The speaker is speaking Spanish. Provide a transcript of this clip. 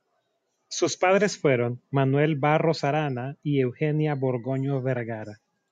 Sus padres fueron Manuel Barros Arana y Eugenia Borgoño Vergara.